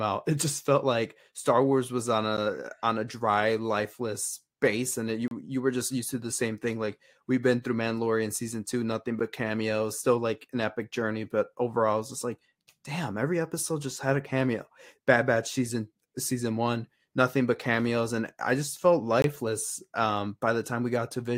out. It just felt like Star Wars was on a on a dry, lifeless base, and it, you you were just used to the same thing. Like we've been through Mandalorian season two, nothing but cameos, still like an epic journey, but overall, was just like, damn, every episode just had a cameo. Bad Batch season season one, nothing but cameos, and I just felt lifeless. Um, by the time we got to